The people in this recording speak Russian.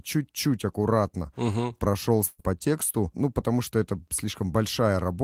чуть-чуть аккуратно угу. прошелся по тексту, ну, потому что это слишком большая